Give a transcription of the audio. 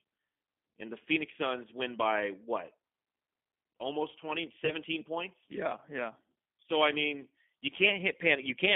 and the Phoenix Suns win by what? Almost 20, 17 points? Yeah, yeah. So, I mean, you can't hit panic. You can